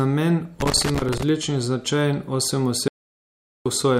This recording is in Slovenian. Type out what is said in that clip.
znamenj, osem različnih značajev in osem oseb,